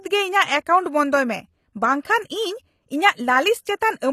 ᱜᱮ ᱤᱧᱟᱹᱜ ᱮᱠᱟᱣᱱᱴ ᱵᱚᱱᱫᱚᱭ ᱢᱮ, ᱵᱟᱝ ᱠᱷᱟᱱ ᱤᱧ ᱤᱧᱟᱹᱜ ᱞᱟᱹᱞᱤᱥ ᱪᱮᱛᱟᱱ